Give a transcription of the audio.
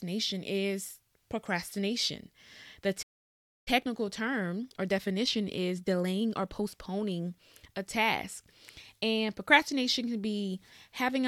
is procrastination. The technical term or definition is delaying or postponing a task. And procrastination can be having